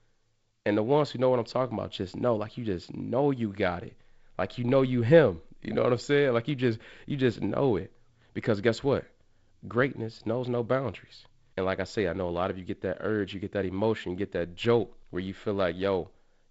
And the ones who know what I'm talking about just know like you just know you got it. Like you know you him. You know what I'm saying? Like you just you just know it. Because guess what? Greatness knows no boundaries. And like I say, I know a lot of you get that urge, you get that emotion, you get that jolt where you feel like, yo,